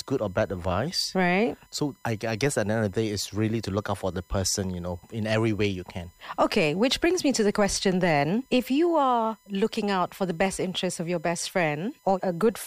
good or bad advice. Right. So I, I guess at the end of the day, it's really to look out for the person, you know, in every way you can. Okay, which brings me to the question then if you are looking out for the best interest of your best friend or a good